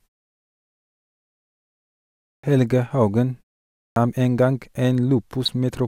Helge Haugen ham en gang en lupus